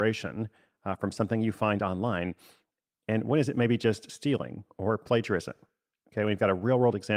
inspiration uh, from something you find online? And when is it maybe just stealing or plagiarism? Okay, we've got a real world example